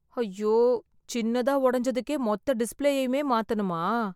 ஐயோ ! சின்னதா உடைஞ்சதுக்கே, மொத்த டிஸ்ப்ளேயுமே மாத்தணுமா ?